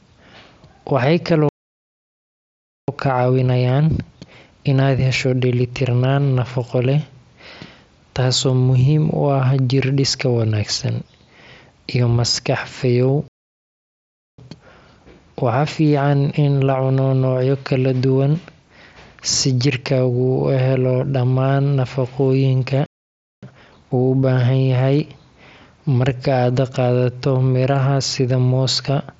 Waxay kaloo kaa caawinayaan inaad hesho dheellitirnaan nafaqo leh, taasoo muhiim u ah jir dhis wanaagsan iyo maskax fayoow. Waxaa fiican in la cuno noocyo kala duwan si jirkaagu u helo dhammaan nafaqooyinka uu u baahan yahay. Marka aad qaadato miraha sida mooska,